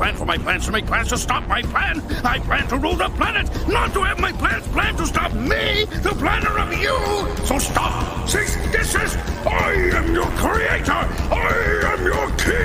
planned for my plans to make plans to stop my plan. I plan to rule the planet, not to have my plans planned to stop me, the planner of you. So stop! Cease! Desist! I